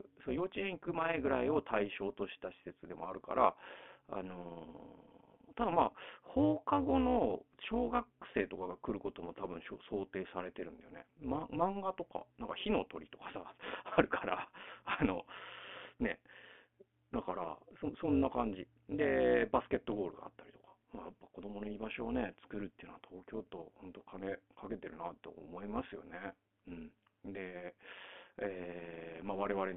そう幼稚園行く前ぐらいを対象とした施設でもあるからあのーただまあ放課後の小学生とかが来ることも多分想定されてるんだよね、ま、漫画とかなんか火の鳥とかさ あるからあのねだからそんな感じでバスケットゴールがあったりとか、まあ、やっぱ子供の居場所をね作るっていうのは東京都ほんと金かけてるなって思いますよねうんで、えーまあ、我々に